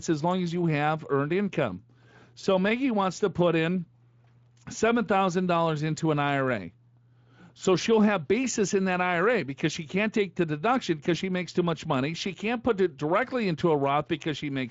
as long as you have earned income. So Maggie wants to put in $7,000 into an IRA. So she'll have basis in that IRA because she can't take the deduction because she makes too much money. She can't put it directly into a Roth because she makes